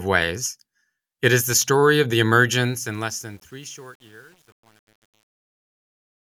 ways. It is the story of the emergence in less than three short years of one of Indonesia's most dynamic